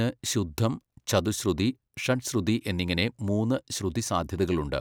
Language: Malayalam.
ശുദ്ധം, ചതുശ്രുതി, ഷഡ്ശ്രുതി എന്നിങ്ങനെ മൂന്ന് ശ്രുതിസാധ്യതകളുണ്ട്.